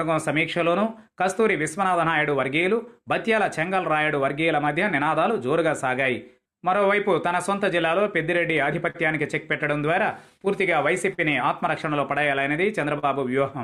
సమీక్షలోనూ కస్తూరి విశ్వనాథ నాయుడు వర్గీయులు బత్యాల చెంగల్ రాయుడు వర్గీయుల మధ్య నినాదాలు జోరుగా సాగాయి మరోవైపు తన సొంత జిల్లాలో పెద్దిరెడ్డి ఆధిపత్యానికి చెక్ పెట్టడం ద్వారా పూర్తిగా వైసీపీని ఆత్మరక్షణలో పడేయాలనేది చంద్రబాబు వ్యూహం